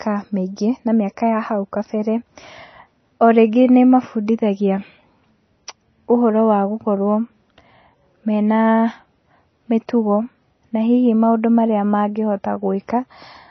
mĩingĩ na mĩaka ya na hau kabere. O rĩngĩ nĩmabundithagia ũhoro wa gũkorwo mena mĩtugo na hihi maũndũ marĩa mangĩhota gwĩka